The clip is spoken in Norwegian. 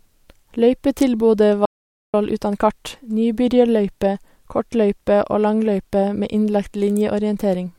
Løypetilbodet var småtroll utan kart, nybyrjarløype, kortløype og langløype med innlagt linjeorientering.